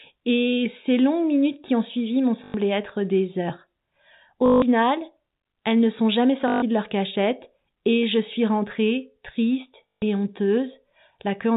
Et ces longues minutes qui ont suivi m'ont semblé être des heures. Au final, elles ne sont jamais sorties de leur cachette et je suis rentrée, triste et honteuse, la queue